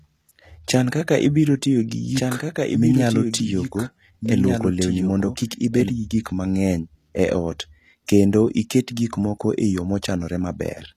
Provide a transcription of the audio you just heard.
Chan kaka ibiro tiyo gi gik minyalo tigo e lwoko lewni mondo kik ibed gi gik mang'eny e ot kendo iket gik moko e yo mochanore maber.